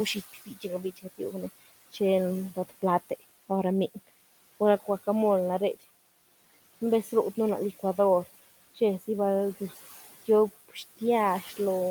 xity, bí’tchi ga, bí’tchi ga tiwgny, txeny lo te plate’ gaw ra miny, gula guacamoly nah rée, nu’ vez na, r’th nuny lany licuador, xe zy val, mas tiop xtiax loh